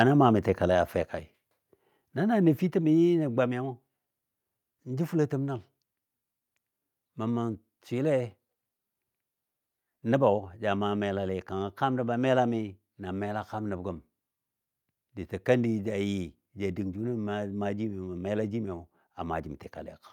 daani a maa mi tikali a fɛkaɨ. Na na nəfitəmə yɨ yɨ nyɔ gwami n jə fulotəm nəl. Mə ma swɨle nəbɔ a maa melali kanga kaam nəb a melami nan mela kaam nəb gəm diso kandi ja yɨ ja dəng jʊni mə maa jim mə mela jimiyo a maa jim tikali a kəga